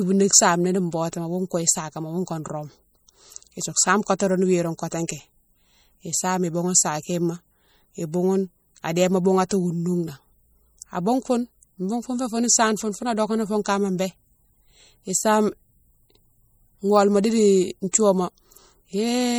doubouni same ni di botouma iwo kouye sakéma ghoune ko rome, isi same kotéké youne wiroune kotéké, isame iboughoune sakéma, iboughoune adéma boughati wou nounan, aboung foune, boughoune foune fé fé fou sane foune founé dokéni foune kama bé isame, gholma didi thiouwama hé